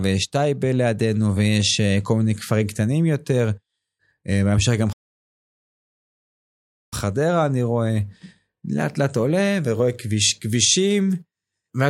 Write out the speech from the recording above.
ויש טייבה לידינו ויש אה, כל מיני כפרים קטנים יותר. אה, בהמשך גם חדרה, אני רואה, לאט לאט עולה ורואה כביש, כבישים, ואז